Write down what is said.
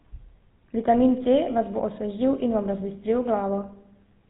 Vitamin C vas bo osvežil in vam razbistril glavo.